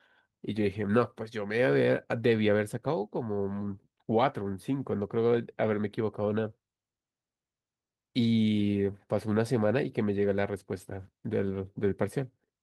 Y yo dije, no, pues yo me debí haber, debí haber sacado como un cuatro, un cinco, no creo haberme equivocado nada. Y pasó una semana y que me llega la respuesta del, del parcial.